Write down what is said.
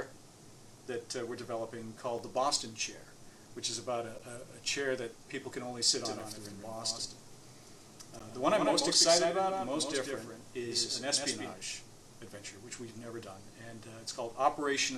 that we're developing called The Boston Chair, which is about a, a chair that people can only sit on if they're in Boston. Uh, the one I'm most excited about and most different is an espionage adventure, which we've never done, and uh, it's called Operation